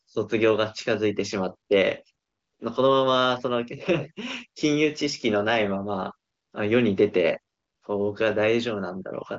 卒業が近づいてしまって、このまま、その、金融知識のないまま、あ世に出て、こう僕は大丈夫なんだろうか